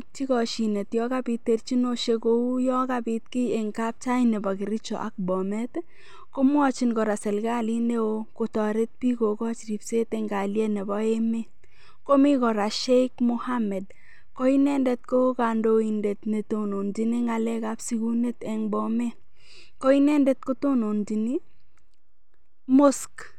koitchi koshinet yo kabit terchinoshek kou yo kabit kii eng' kapchai nebo kericho ak bomet komwachin kora serikalit neo kotoret biik kokoch ripset eng' kalyet nebo emet komi kora sheikh Mohammed ko inendet ko kandoindet netonjini ng'alekab sikunet eng' bomet ko inendet kotononjini mosque